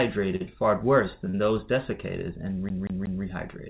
hydrated fared worse than those desiccated and rehydrated.